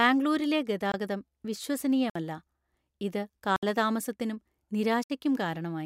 ബാംഗ്ലൂരിലെ ഗതാഗതം വിശ്വസനീയമല്ലാ. ഇത് കാലതാമസത്തിനും, നിരാശയ്ക്കും കാരണമായി.